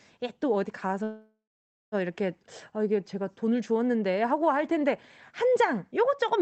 예, 또 어디 가서 이렇게 아 이게 제가 돈을 주었는데 하고 할 텐데 한